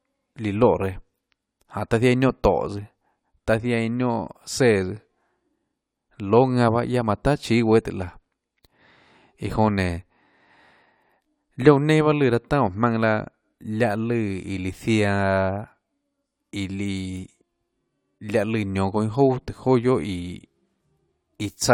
ñanâ guiaâ manã tahà chíâ guéâ tùhå laã iã jonã nénå liónã nenã bahâ lùã láhãtanâ óå jmaønã laã láhã lùã iã líã ziaã aaa iå líiiã liáhã lùã nionå çonã iâ jouà tùhå joà guiohà iiiiå